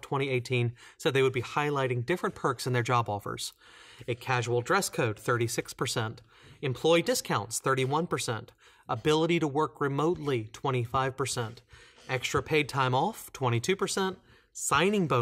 2018 said they would be highlighting different perks in their job offers a casual dress code 36% employee discounts 31% ability to work remotely 25% extra paid time off 22% signing